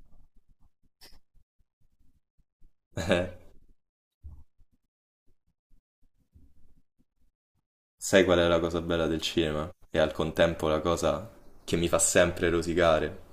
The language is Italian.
Sai qual è la cosa bella del cinema? E al contempo la cosa che mi fa sempre rosicare,